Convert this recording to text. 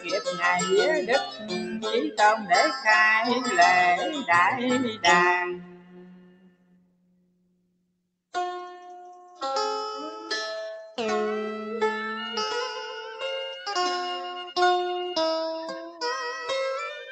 kịp ngày với đức chỉ tôn để khai lễ đại đài